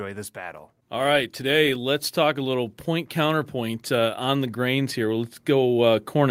this battle. All right, today let's talk a little point counterpoint uh, on the grains here. Let's go uh, corn and beans,